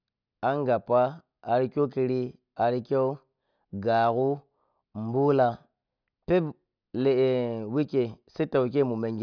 an gappa, ar kknokkri ar kkyau, ngagu, mbula pep lay eh wikkei sittau